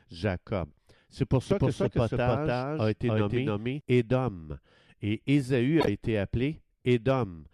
Jacob. C'est pour ça que ce potage a été nommé Édom. Et Ésaü a été appelé Édom.